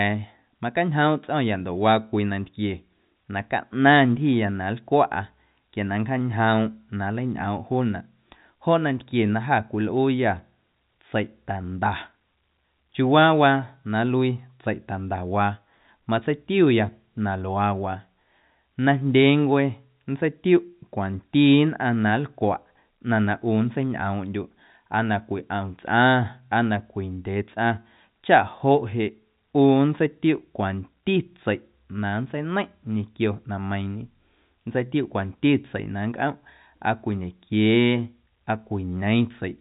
macañjoomꞌ tsꞌo̱o̱ⁿya ndoꞌ waa cwii nantquie na caꞌnaⁿ ntyjiya na nlcwaꞌa quia na nncjaañjoomꞌ na nleiñꞌoomꞌ juunaꞌ joꞌ nantquie na jâ cwilꞌuuyâ tseiꞌtanda chiuuwaa na nluii tseiꞌtandawaa matseitiuya na luaawaa. Najndyeencwe cwanti nnꞌaⁿ na nlcwaꞌ ꞌnaⁿ na ꞌu nntseiñꞌoomꞌndyuꞌ aa na cwii ꞌom tsꞌaⁿ aa na cwii ndyee tsꞌaⁿ chaꞌ joꞌ jeꞌ ꞌu nntseitiu cwanti tseiꞌ na nntseineiⁿꞌ ñquio ꞌnaⁿmeiiⁿñe, nntseitiuꞌ cwanti tseiꞌ na nncꞌomꞌ aa cwii ñequiee aa cwii ñeeⁿ tseiꞌ